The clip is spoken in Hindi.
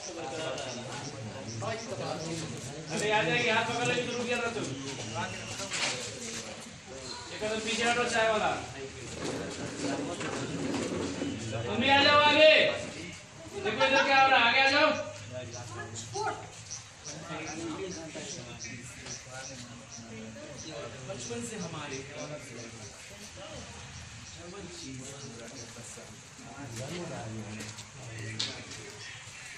अरे आ जाएगी हाथ पकड़ लेगी तो रुक जाना तुम एक पीछे हटो चाय वाला बचपन से हमारे